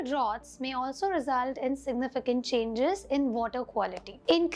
droughts may also result in significant changes in water quality.